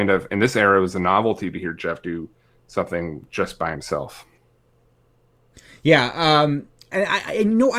of in this era, it was a novelty to hear Jeff do something just by himself. Yeah, um, and I, I know I